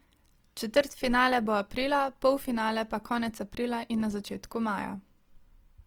Četrtfinale bo aprila, polfinale pa konec aprila in na začetku maja.